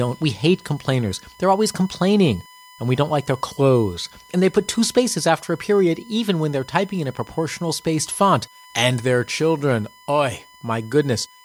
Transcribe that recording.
don't. We hate complainers. They're always complaining, and we don't like their clothes. And they put two spaces after a period even when they're typing in a proportional spaced font. And their children. Oi, my goodness.